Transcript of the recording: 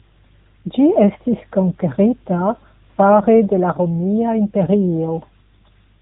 Ĝi estis konkerita fare de la Romia Imperio.